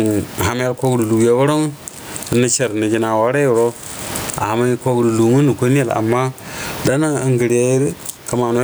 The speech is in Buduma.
hamal koguru luguya goro ugen uishor nijina warairo hamai koguru lugu uga nu kai niyal amma dana ngərayeru kumanai